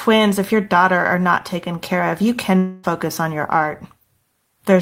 twins, if your daughter are not taken care of, you cannot focus on your art. There's